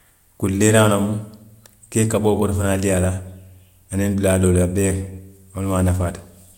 kuŋ liiraŋo nemu, ka i kaboo koto fanaŋ lii a la, aniŋ dulaa doolu a bee wo lemu a nafaa ti